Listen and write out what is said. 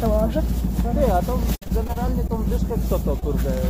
Przełożę. No nie, a to generalnie tą dyszkę kto to kurde